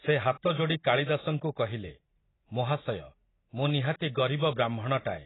ସେ ହାତଯୋଡ଼ି କାଳିଦାସଙ୍କୁ କହିଲେ, ମହାଶୟ, ମୁଁ ନିହାତି ଗରିବ ବ୍ରାହ୍ମଣଟାଏ ।